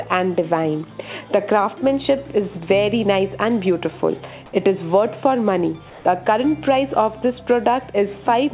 and divine. The craftsmanship is very nice and beautiful. It is worth for money. The current price of this product is